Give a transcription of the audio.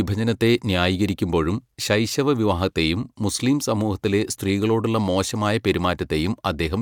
വിഭജനത്തെ ന്യായീകരിക്കുമ്പോഴും ശൈശവ വിവാഹത്തെയും മുസ്ലീം സമൂഹത്തിലെ സ്ത്രീകളോടുള്ള മോശമായ പെരുമാറ്റത്തെയും അദ്ദേഹം